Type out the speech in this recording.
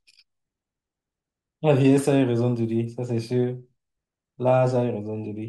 Ah, oui, ça a eu raison de lui, ça c'est sûr. Là, j'ai raison de lui.